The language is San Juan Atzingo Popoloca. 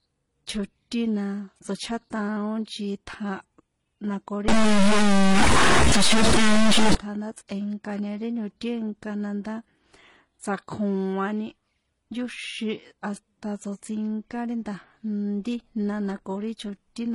chotín na tsochjátaon nchitja na ko ri jnayoa tsochjátaon nchitja ndá tsꞌe̱nkani ri ñotínka na ndá tsjakoa̱ni yóxin hasta tsoṭsínká ri nda̱j ri ijna na ko ti chotín